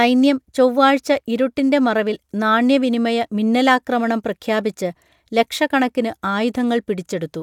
സൈന്യം ചൊവ്വാഴ്ച ഇരുട്ടിന്റെ മറവിൽ നാണ്യവിനിമയ മിന്നലാക്രമണം പ്രഖ്യാപിച്ച് ലക്ഷക്കണക്കിന് ആയുധങ്ങൾ പിടിച്ചെടുത്തു